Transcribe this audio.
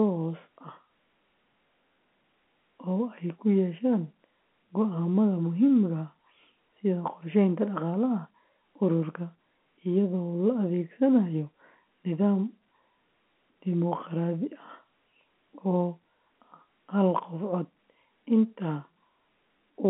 toos ah oo ay ku yeeshaan go’aamada muhiimka ah sida qorsheynta dhaqaalaha ururka, iyadoo la adeegsanaayo nidaam dimoqraadi ah oo ah hal qof cod; intaa